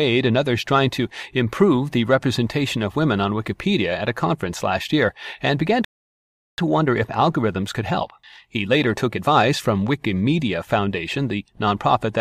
Wade and others trying to improve the representation of women on Wikipedia at a conference last year and began to wonder if algorithms could help. He later took advice from Wikimedia Foundation, the nonprofit that